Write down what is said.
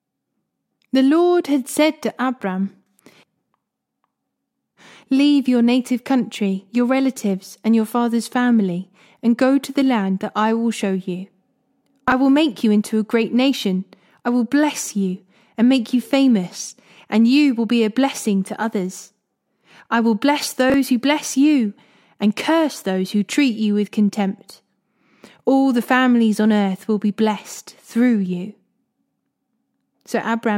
The Lord had said to Abram, Leave your native country, your relatives, and your father's family, and go to the land that I will show you. I will make you into a great nation. I will bless you and make you famous, and you will be a blessing to others. I will bless those who bless you, and curse those who treat you with contempt. All the families on earth will be blessed through you. So Abram